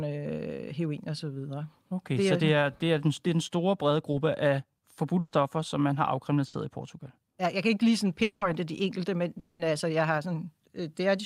øh, heroin osv. Okay, det er, så det er, det, er den, det er den store brede gruppe af forbudte stoffer, som man har afkriminaliseret i Portugal? jeg, jeg kan ikke lige sådan pinpointe de enkelte, men, altså, jeg har sådan, øh, det er de